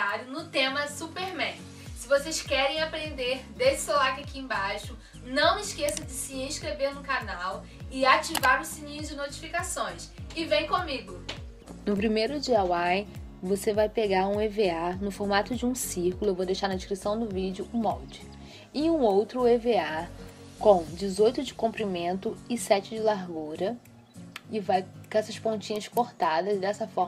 no tema Superman. Se vocês querem aprender, deixe seu like aqui embaixo, não esqueça de se inscrever no canal e ativar o sininho de notificações. E vem comigo! No primeiro DIY, você vai pegar um EVA no formato de um círculo, eu vou deixar na descrição do vídeo o molde e um outro EVA com 18 de comprimento e 7 de largura. E vai com essas pontinhas cortadas dessa forma